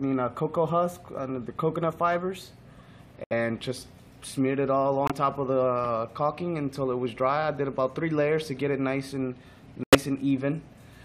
mean uh, cocoa husk under the coconut fibers and just smeared it all on top of the uh, caulking until it was dry I did about three layers to get it nice and nice and even